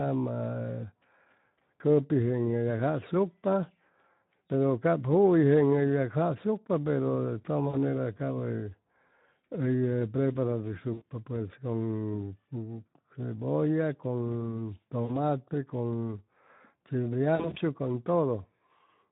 nama cʉpi jeeŋ hʉy yag jasucpa pero cap juhuy jeeŋ hʉy yag jasucpa pro de todas maneras cap hʉy hʉy preparachʉcsucpa pues con cebolla con tomate con chileanchu con todo